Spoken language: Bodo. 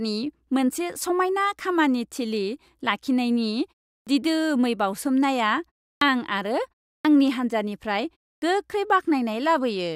मोनसे समायना खामानि थिलि लाखिनायनि दिदोमै बावसोमनाया आं आरो आंनि हान्जानिफ्राय गोख्रै बाखनायनाय लाबोयो।